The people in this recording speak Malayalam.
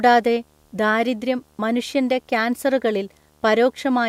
കൂടാതെ ദാരിദ്ര്യം മനുഷ്യന്‍റെ കാൻസറുകളിൽ പരോക്ഷമായ